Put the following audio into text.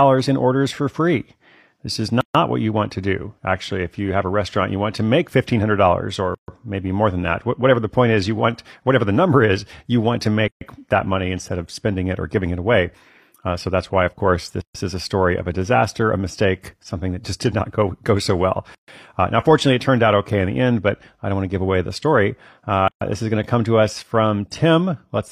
in orders for free. This is not what you want to do. Actually, if you have a restaurant, you want to make $1,500 or maybe more than that. Wh- whatever the point is, you want, whatever the number is, you want to make that money instead of spending it or giving it away. Uh, so that's why, of course, this is a story of a disaster, a mistake, something that just did not go go so well. Uh, now, fortunately, it turned out okay in the end, but I don't want to give away the story. Uh, this is going to come to us from Tim. Let's